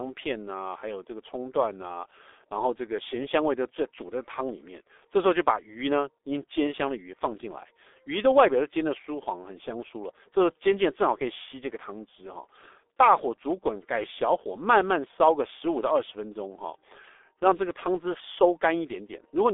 片啊，还有这个葱段啊，然后这个咸香味都在煮在汤里面。这时候就把鱼呢，已煎香的鱼放进来，鱼的外表都煎得酥黄，很香酥了。这时候煎进正好可以吸这个汤汁哈。大火煮滚，改小火慢慢烧个十五到二十分钟哈。让这个汤汁收干一点点。如果